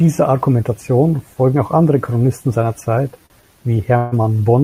Dieser Argumentation folgen auch andere Chronisten seiner Zeit, wie Hermann